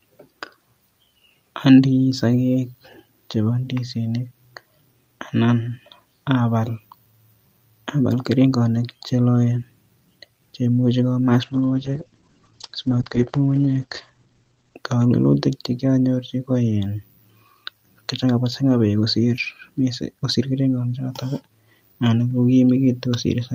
Andoi sogeek chebo indisinik anan abal keringoniik che loen cheimuch koib mokochek, simatkoib ngungunyek, ak tabusiek chekianyorchigei komara kochanga beek kosir, kit neu tuguchoto anan kogimekitun kosir